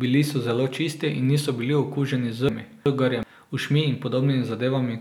Bili so zelo čisti in niso bili okuženi z garjami, ušmi in podobnimi zadevami